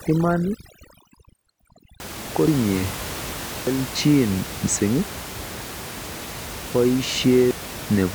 iman kotinye kelchin mising boishet nebo